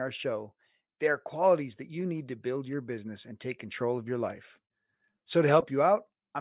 our show. They are qualities that you need to build your business and take control of your life. So, to help you out, I'm